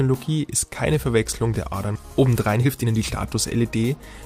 ist keine Verwechslung der Adern Obendrein hilft Ihnen die Status-LED,